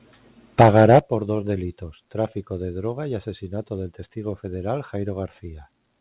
Pagará por dos delitos: tráfico de droga y asesinato del testigo federal Jairo García.